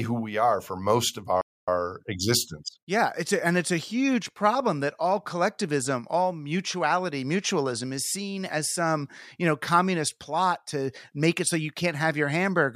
who we are for most of our existence. Yeah, it's a, and it's a huge problem that all collectivism, all mutuality, mutualism is seen as some, you know, communist plot to make it so you can't have your hamburgers